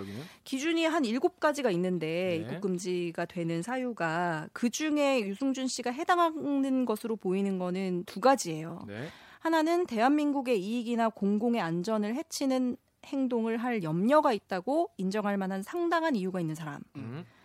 여기는? 기준이 한 일곱 가지가 있는데 네. 입국 금지가 되는 사유가 그 중에 유승준 씨가 해당하는 것으로 보이는 거는 두 가지예요. 네. 하나는 대한민국의 이익이나 공공의 안전을 해치는 행동을 할 염려가 있다고 인정할 만한 상당한 이유가 있는 사람. 음.